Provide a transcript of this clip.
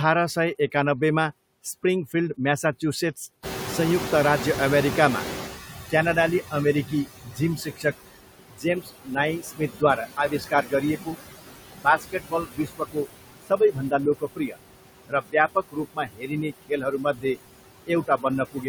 अठार सय एकानब्बेमा स्प्रिङफिल्ड, म्यासाचुसेट्स, संयुक्त राज्य अमेरिकामा क्यानाडाली अमेरिकी जिम शिक्षक जेम्स नाइस्मिथद्वारा आविष्कार गरिएको बास्केटबल विश्वको सबैभन्दा लोकप्रिय र व्यापक रूपमा हेरिने खेलहरूमध्ये एउटा बन्न